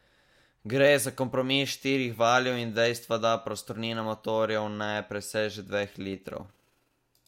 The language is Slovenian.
Gre za kompromis štirih valjev in dejstva, da prostornina motorjev ne preseže dveh litrov.